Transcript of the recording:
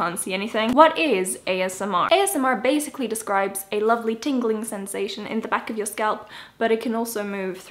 can't see anything. What is ASMR? ASMR basically describes a lovely tingling sensation in the back of your scalp, but it can also move